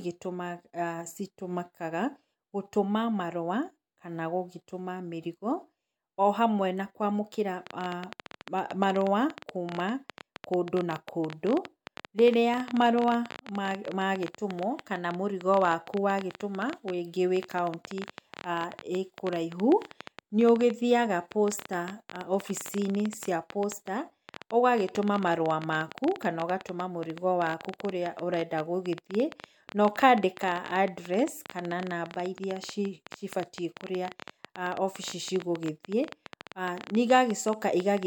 citũmĩkaga gũtũma marũa kana gũgĩtũma mĩrigo o hamwe na kũamũkĩra marũa kuuma kũndũ na kũndũ. Rĩrĩa marũa magĩtũmwo kana mũrigo waku wagĩtũma rĩngĩ wĩ kauntĩ ĩĩ kũraihu, nĩ ũgĩthiaga Posta wabici-inĩ cia Posta ũgagĩtũma marũa maku kana ũgatũma mũrigo wakũ kũrĩa ũrenda gũgĩthiĩ na ũkaandĩka address kana namba irĩa cibatiĩ kũrĩa wabici cigũgĩthiĩ. Nĩ igagĩcoka